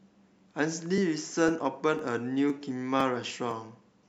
Addisyn recently open a new Kheema restaurant